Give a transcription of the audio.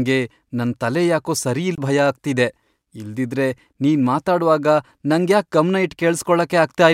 ನಂಗೆ ನನ್ ತಲೆ ಯಾಕೋ ಸರಿಯಿಲ್ವೇನೋ ಭಯ ಆಗ್ತಿದೆ, ಇಲ್ದಿದ್ರೆ, ನೀನ್ ಮಾತಾಡ್ವಾಗ ನಂಗ್ಯಾಕ್ ಗಮ್ನ ಇಟ್ ಕೇಳಿಸ್ಕೊಳಕ್ಕೇ ಆಗ್ತಾ